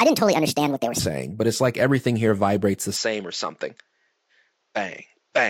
I didn't totally understand what they were saying, but it's like everything here vibrates the same or something. Bang,